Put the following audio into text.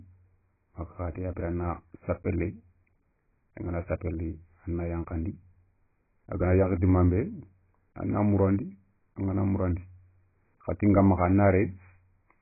maga khaté apres a na sapé léye angana sapé léyi a na yankhandi a ga na yankha dimanbé a na mourandi, an gana mourandi khati nga makha a na réye